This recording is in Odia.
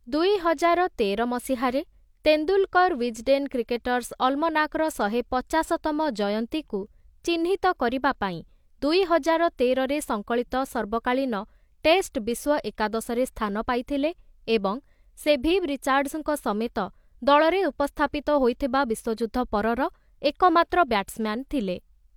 ଦୁଇହଜାର ତେର ମସିହାରେ, ତେନ୍ଦୁଲ୍‌କର୍‌ ୱିଜ୍‌ଡେନ୍‌‌ କ୍ରିକେଟର୍ସ୍ ଅଲ୍ମନାକ୍‌ର ଶହେ ପଚାଶ ତମଜୟନ୍ତୀକୁ ଚିହ୍ନିତ କରିବା ପାଇଁ ଦୁଇହଜାର ତେରରେ ସଂକଳିତ ସର୍ବକାଳୀନ ଟେଷ୍ଟ୍‌ ବିଶ୍ୱ ଏକାଦଶରେ ସ୍ଥାନ ପାଇଥିଲେ ଏବଂ ସେ ଭିଭ୍ ରିଚାର୍ଡ଼୍ସ୍‌ଙ୍କ ସମେତ ଦଳରେ ଉପସ୍ଥାପିତ ହୋଇଥିବା ବିଶ୍ଵଯୁଦ୍ଧ ପରର ଏକମାତ୍ର ବ୍ୟାଟ୍ସ୍‌ମ୍ୟାନ୍ ଥିଲେ ।